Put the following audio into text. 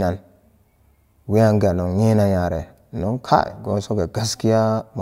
minan weyanga nog nyina nyare innokai go soga gaskiya